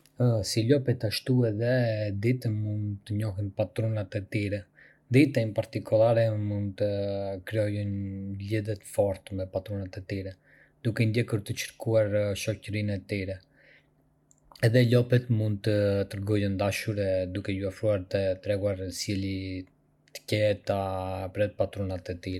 Hëh, si lopët ashtu edhe dhitë mund t'i njohin patrunat e tyre. Dhitë, in particolare, mund të krijojnë një lidhje të fortë me pronarët e tyre, duke i ndjekur dhe kërkuar shoqërinë e tyre. Edhe lopët mund të tregojnë dashuri duke iu afruar dhe treguar sjellje të qeta përreth patrunat të tyre.